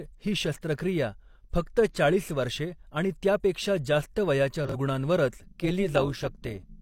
ही शस्त्रक्रिया फक्त चाळीस वर्षे आणि त्यापेक्षा जास्त वयाच्या रुग्णांवरच केली जाऊ शकते.